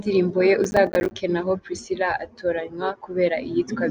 n’indirimbo ye ‘Uzagaruke’ naho Priscillah atoranywa kubera iyitwa